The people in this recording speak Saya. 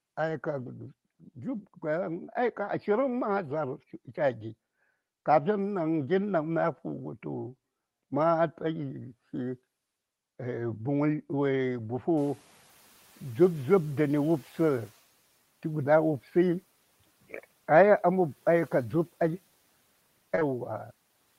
﻿aika dzub kam aika ashirin ma za:r wo fi cha gi kafin daŋ gin mya fugə tu matayi gi: buŋli wai buhu dzub dzub dəni wubsə tə guda wubsəi ai a mob aika dzub ai aeywa